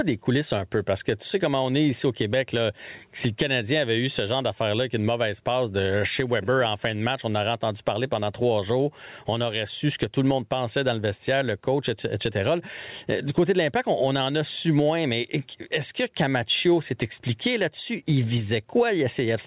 des coulisses un peu, parce que tu sais comment on est ici au Québec. si le Canadien avait eu ce genre d'affaire-là, qu'une mauvaise passe de chez Weber en fin de match, on aurait entendu parler pendant trois jours, on aurait su ce que tout le monde pensait dans le vestiaire, le coach, etc. Euh, du côté de l'impact, on, on, en a su moins, mais est-ce que Camacho s'est expliqué là-dessus? Il visait quoi? Il essayait de